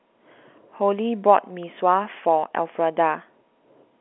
Holli bought Mee Sua for Alfreda